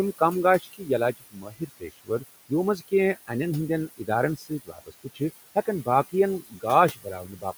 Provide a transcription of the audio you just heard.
یِم کم گاشِکہ یلاجِکۍ مٲہِر پیشور، یِمَو منٛز کٮ۪نٛہہ اَنٮ۪ن ہٕندٮ۪ن ادارن سٕتۍ وابسطہٕ چھِ، ہٮ۪کن باقین گاش بڑاونہٕ باپتھ